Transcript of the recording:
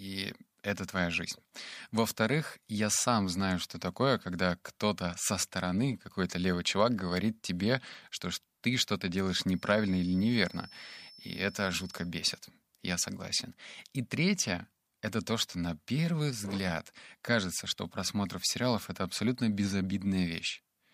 и это твоя жизнь. Во-вторых, я сам знаю, что такое, когда кто-то со стороны, какой-то левый чувак, говорит тебе, что ты что-то делаешь неправильно или неверно. И это жутко бесит. Я согласен. И третье, это то, что на первый взгляд кажется, что просмотр сериалов — это абсолютно безобидная вещь.